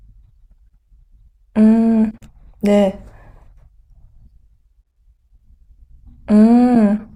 음, 네. 음,